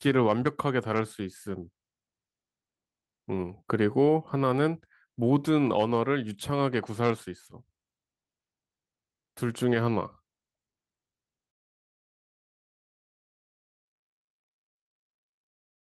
악기를 완벽하게 다룰 수 있음. 음, 그리고 하나는 모든 언어를 유창하게 구사할 수 있어. 둘 중에 하나.